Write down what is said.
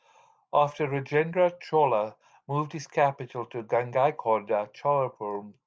After Rajendra Chola moved his capital to Gangaikonda Cholapuram,